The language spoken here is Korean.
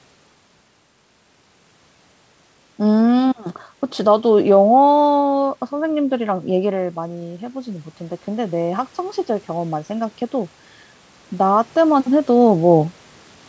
음, 그치. 나도 영어 선생님들이랑 얘기를 많이 해보지는 못했는데, 근데 내 학창 시절 경험만 생각해도, 나 때만 해도 뭐,